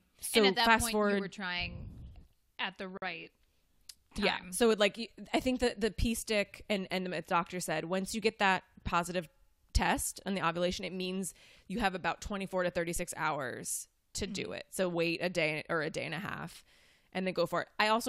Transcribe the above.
so and at that fast point, forward, you were trying at the right. Time. Yeah. So it like I think that the pee stick and and the doctor said once you get that positive test on the ovulation, it means you have about 24 to 36 hours to mm-hmm. do it. So wait a day or a day and a half and then go for it. I also